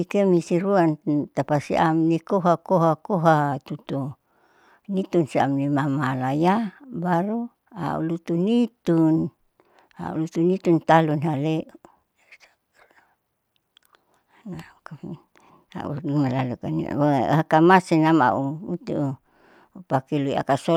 kemisi ruanti tapasiam nikoha koha koha tutu nitumsiam ninimalaya baru aulutu nitun. aulutunitun talu hale'e nahunuma lalukoine huma hakamsinam au utupaki luiakasola